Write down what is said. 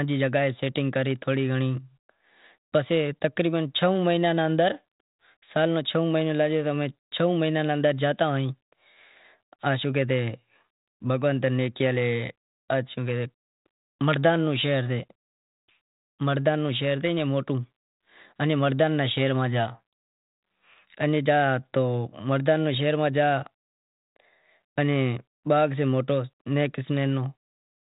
پانجی جگا سیٹنگ کری تھوڑی گھنڑی پسے چھوں مہیناں رے اندر زاتا ہوئیں شوں کہیشیں بھگوان تیناں نیکی ڈے مردان روں شہر سے موٹو، تو مردان نی شہر میں زاں، تو باغ سے موٹو